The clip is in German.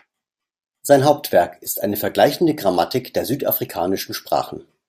Sein Hauptwerk ist eine vergleichende Grammatik der südafrikanischen Sprachen.